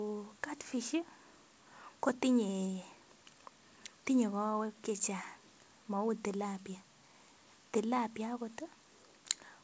Catfish i kotinye kowek chechang mou Tilapia, Tilapia akot ii